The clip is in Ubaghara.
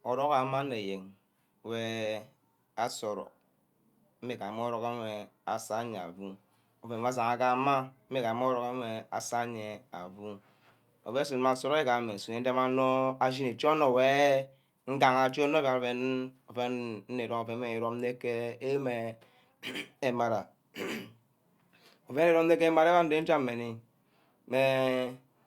Orong ama onor eyen weh asah orock, migaha orong enwe asah agamna afa, ouen wor asangha gee ama yo mmigaha amah rong eh asaye afu, ouen nsu gumah nsah orong enh geh anor usu anor ashini iche ornor weh ngehe, iche onor igaha ouen, ouen ngi ere ke enara, ouen irom ne ke emara je meni meh